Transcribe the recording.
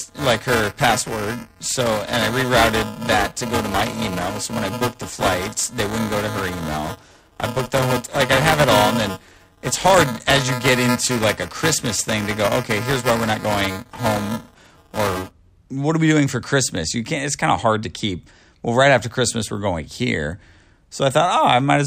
like her password. So, and I rerouted that to go to my email. So when I booked the flights, they wouldn't go to her email. I booked the hotel, like I have it all. And then it's hard as you get into like a Christmas thing to go, okay, here's why we're not going home or what are we doing for Christmas? You can't, it's kind of hard to keep. Well, right after Christmas, we're going here. So I thought, oh, I might as